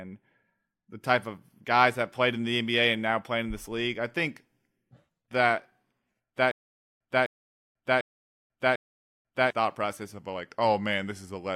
the type of guys that played in the NBA and now playing in this league, I think that that thought process about like, oh man, this is a